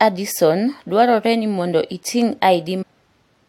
Addison, dwarore ni mondo iting' ID